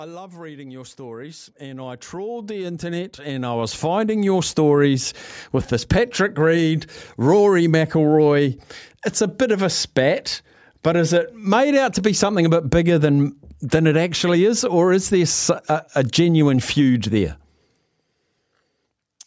love reading your stories, and I trawled the internet and I was finding your stories with this Patrick Reed, Rory McIlroy. It's a bit of a spat, but is it made out to be something a bit bigger than than it actually is, or is there a, a genuine feud there?